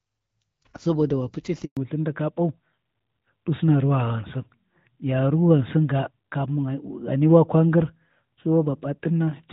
saboda wa pic’i lth ghi wulthi hi ndaka P’au, ɗusina ruwa ghansin yaru ghansin ga ghani wa kwa ngir sai waba p’a t’inni